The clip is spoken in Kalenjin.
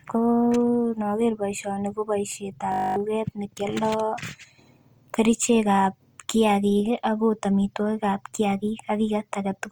koo noker boishoni ko boishetab tuket nekioldo kerichek ab kiyakik ak okot omitwokikab kiyakik ak kiyat agetukul